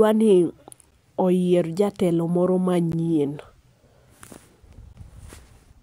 dwa ni oyier jatelo moro ma nyien.